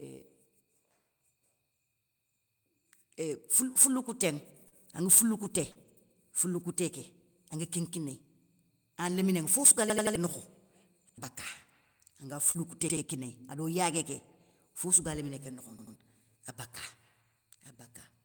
fou foulou kou ténŋa, angue foulou kou té, foulou kou té ké angue ké kinéy, aya léménŋe fofossou ga lémné ké nokho abaka anga foulou kou té ké kinéy ado yagué ké, fofossou ga lémné ké nokho tane abaka abaka